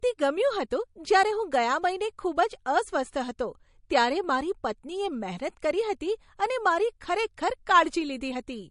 તે ગમ્યું હતું જ્યારે હું ગયા મહિને ખૂબ જ અસ્વસ્થ હતો ત્યારે મારી પત્નીએ મહેનત કરી હતી અને મારી ખરેખર કાળજી લીધી હતી.